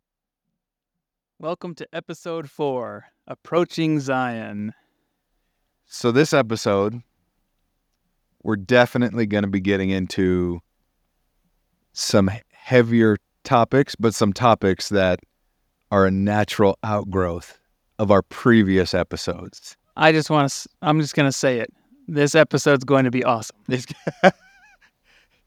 Welcome to episode four Approaching Zion. So, this episode, we're definitely going to be getting into some heavier topics, but some topics that are a natural outgrowth of our previous episodes. I just want to, I'm just going to say it. This episode's going to be awesome.